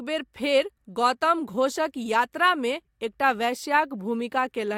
बेर फेर गौतम घोषक 'यात्रा' मे एकटा वेश्याक भूमिका कयलनि